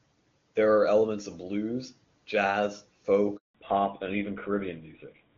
There are elements of blues, jazz, folk, pop, and even Caribbean music.